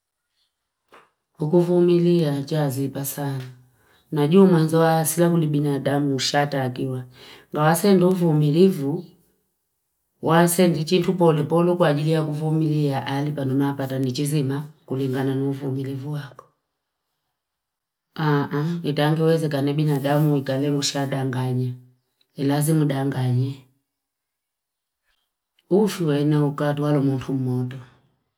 Ukufumilia, achazipa sana. Na juu mazoa, sila kuli binadamu, usha tagiwa. Nga wasende ufumilivu, wasende chitu pole polo kwa jiri ya kufumilia ya alipa, nuna pata ni chizima, kulikana na ufumilivu haku. Haa haa, itanguweze kane binadamu, ikale usha danganya. Ilazimu danganya. Ufuwe na ukadu walo moto mondo.